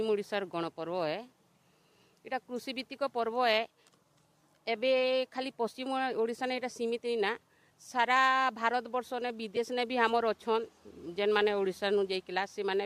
ওড়িশার গণপর্ব এ এটা কৃষিভিত্তিক পর্ব এ এবে খালি পশ্চিম ওড়িশা না এটা সীমিত না সারা ভারতবর্ষনে বিদেশনে বি আমার অছন যেন মানে ওড়িশা নু যাই ক্লাস সেমানে